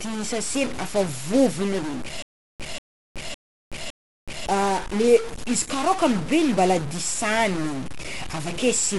sase efa vovony regny, le izy karaokany be igny mbola disagniny avakeo